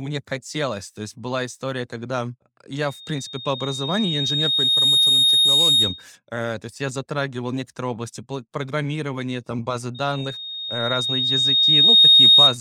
мне хотелось. То есть была история, когда я, в принципе, по образованию я инженер по информационным технологиям. Э, то есть я затрагивал некоторые области программирования, там, базы данных, э, разные языки, ну, такие базовые